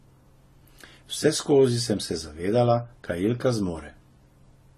Vseskozi sem se zavedala, kaj Ilka zmore.